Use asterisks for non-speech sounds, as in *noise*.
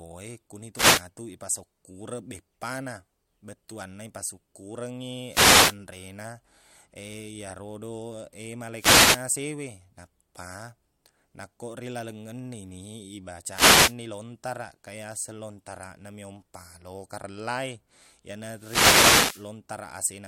e kunitu matuq ipasukkureng beppana bettuanna ipasukkurengngi *hesitation* anrena *hesitation* iyarodo *hesitation* malekaqna asewe nappa nakko ri laleng ennini ibacangenni lontaraq kaiyaseng lontaraqna meong palo karella e iyanaritu ron- lontaraq asena